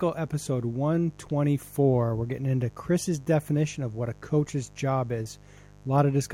episode 124. We're getting into Chris's definition of what a coach's job is. A lot of